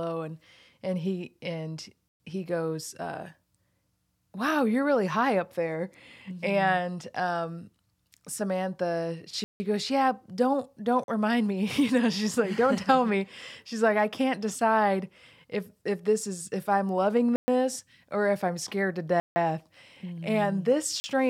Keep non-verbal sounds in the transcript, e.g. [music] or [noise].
below, and and he and he goes, uh, "Wow, you're really high up there," mm-hmm. and. Um, Samantha, she goes, "Yeah, don't don't remind me." [laughs] You know, she's like, "Don't tell me." [laughs] she's like, "I can't decide if if this is if I'm loving this or if I'm scared to death." Mm-hmm. And this